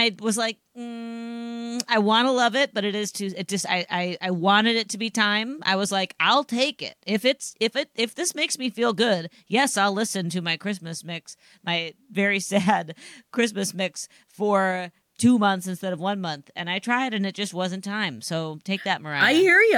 I was like, mm, I want to love it, but it is too. It just I, I I wanted it to be time. I was like, I'll take it if it's if it if this makes me feel good. Yes, I'll listen to my Christmas mix, my very sad Christmas mix for two months instead of one month. And I tried and it just wasn't time. So take that, Mariah. I hear you.